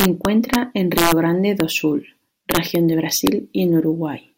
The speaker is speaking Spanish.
encuentra en Rio Grande do Sul región de Brasil y en Uruguay.